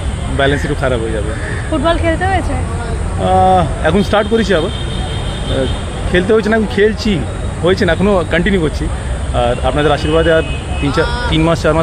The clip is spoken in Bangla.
ব্যালেন্স একটু খারাপ হয়ে যাবে ফুটবল খেলতে হয়েছে এখন স্টার্ট করেছি আবার খেলতে হয়েছে না এখন খেলছি হয়েছে না এখনও কন্টিনিউ করছি আর আপনাদের আশীর্বাদে আর তিন চার তিন মাস চার মাস